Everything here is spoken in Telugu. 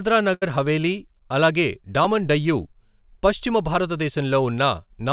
దాద్రా నగర్ హవేలీ, అలాగే డామన్ డయ్యు పశ్చిమ భారతదేశంలో ఉన్న